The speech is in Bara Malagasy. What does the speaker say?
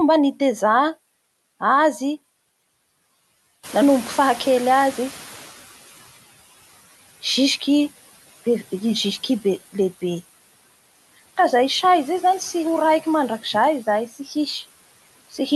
niteza azy nanomboky fahakely azy jusque be- jusque i lehibe. Ka izay say zay zany tsy ho raiky mandrakizay zay. Tsy hisy-tsy